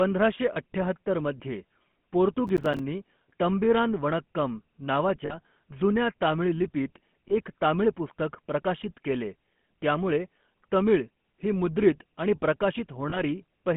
पंधराशे अठ्ठ्याहत्तर मध्ये, पोर्तुगीजांनी 'तंबीरान वणक्कम' नावाच्या जुन्या तामिळ लिपीत एक तामिळ पुस्तक प्रकाशित केले, त्यामुळे तमिळ ही मुद्रित आणि प्रकाशित होणारी